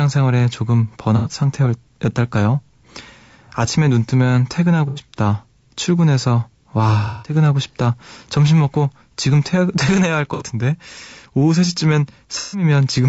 생활에 조금 번아웃 상태였달까요? 아침에 눈 뜨면 퇴근하고 싶다. 출근해서 와 퇴근하고 싶다 점심 먹고 지금 퇴, 근해야할 것 같은데 오후 3시쯤엔 사람이면 지금